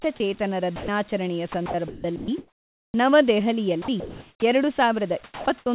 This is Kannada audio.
ವಿಶಿಷ್ಟಚೇತನರ ದಿನಾಚರಣೆಯ ಸಂದರ್ಭದಲ್ಲಿ ನವದೆಹಲಿಯಲ್ಲಿ ಎರಡು ಸಾವಿರದ ಇಪ್ಪತ್ತೊಂದು